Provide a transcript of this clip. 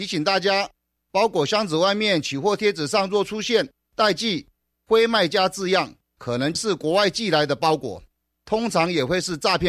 醒大家，包裹箱子外面取货贴纸上若出现“代寄”、“非卖家”字样，可能是国外寄来的包裹，通常也会是诈骗